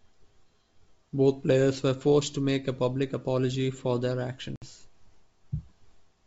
Both players were forced to make a public apology for their actions.